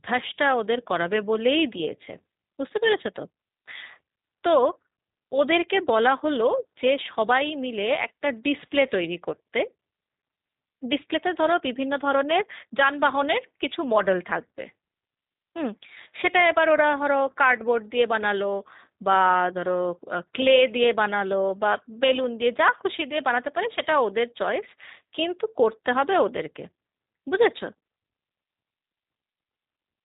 অভ্যাসটা ওদের করাবে বলেই দিয়েছে বুঝতে পেরেছো তো তো ওদেরকে বলা হলো যে সবাই মিলে একটা ডিসপ্লে তৈরি করতে ডিসপ্লেতে ধরো বিভিন্ন ধরনের যানবাহনের কিছু মডেল থাকবে হুম সেটা এবার ওরা ধরো কার্ডবোর্ড দিয়ে বানালো বা ধরো ক্লে দিয়ে বানালো বা বেলুন দিয়ে যা খুশি দিয়ে বানাতে পারে সেটা ওদের চয়েস কিন্তু করতে হবে ওদেরকে বুঝেছো